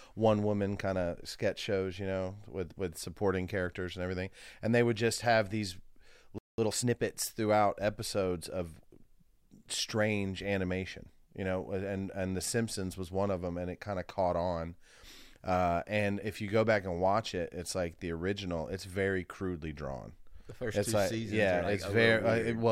one woman kind of sketch shows, you know, with with supporting characters and everything. And they would just have these little snippets throughout episodes of strange animation, you know. And and The Simpsons was one of them, and it kind of caught on. Uh, and if you go back and watch it, it's like the original. It's very crudely drawn the first it's two like, seasons. Yeah, like it's very uh, well